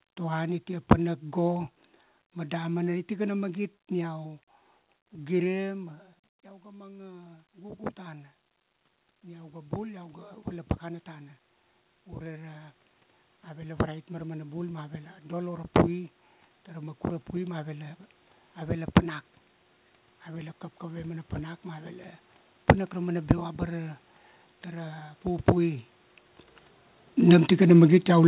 to an i tia panak go, ma damana i tikana magit ni iau gire ma iau ga manga gugu tana. Ni iau ga bul iau ga vala pakana tana, ure ra ave la varait ma ra mana bul ma ave la dolo ra pui, tara makura pui ma ave la, ave la panak. Ave la kap kave mana panak ma ave la panak ra umana beo abara tara pupui. Nam tikana magit iau la